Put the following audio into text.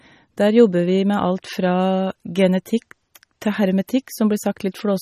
Der jobber vi med alt fra genetikk til hermetikk, som blir sagt litt flåsete.